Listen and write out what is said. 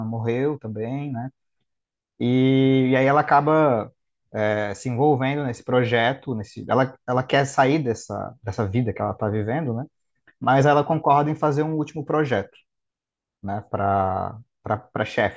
morreu também, né? E, e aí ela acaba é, se envolvendo nesse projeto, nesse, ela, ela quer sair dessa, dessa vida que ela tá vivendo, né? Mas ela concorda em fazer um último projeto, né, para para chefe